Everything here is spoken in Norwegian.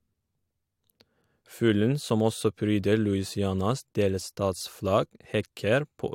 Fuglen, som også pryder Louisianas delstatsflagg, hekker på